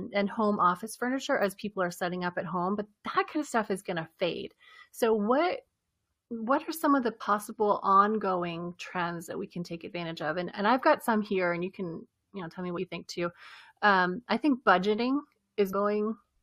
and home office furniture as people are setting up at home, but that kind of stuff is going to fade. So, what what are some of the possible ongoing trends that we can take advantage of? And, and I've got some here, and you can you know tell me what you think too um, i think budgeting is ongoing